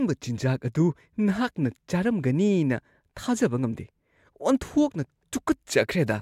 ꯆꯤꯟꯖꯥꯛ ꯑꯗꯨ ꯅꯍꯥꯛꯅ ꯆꯥꯔꯝꯒꯅꯤꯅ ꯊꯥꯖꯕ ꯉꯝꯗꯦ ꯫ ꯑꯣꯟꯊꯣꯛꯅ ꯇꯨꯀꯠꯆꯈ꯭ꯔꯦꯗ!